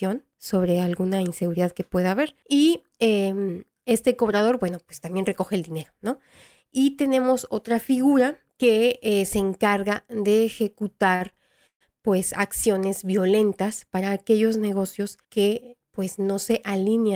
sobre alguna inseguridad que pueda haber. Y em, este cobrador, bueno, pues también recoge el dinero, ¿no? Y tenemos otra figura que eh, se encarga de ejecutar pues acciones violentas para aquellos negocios que pues no se alinean